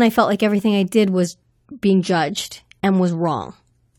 I felt like everything I did was being judged and was wrong.